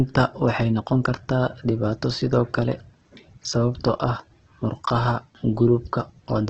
waxay noqon kartaa dhibaato sidoo kale sababtoo ah murqaha guluubka oo